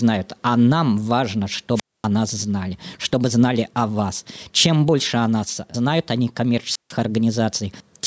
знают, а нам важно, чтобы нас знали, чтобы знали о вас. Чем больше о нас знают они коммерческих организаций,